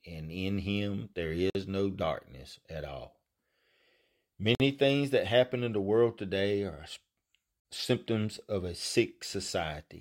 and in him there is no darkness at all. Many things that happen in the world today are symptoms of a sick society.